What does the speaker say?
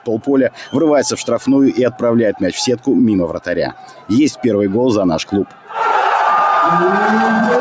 полполя, врывается в штрафную и отправляет мяч в сетку мимо вратаря. Есть первый гол за наш клуб.